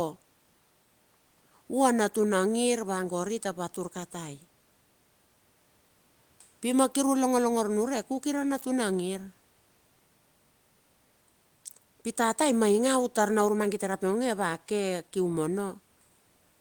u a natuna ngir va gorit va tar katai, pi ma kir u long longor niurek, ukir a natu na ngir. Pi tata i maingao taur na urmagit rap iongeo va ke kium ono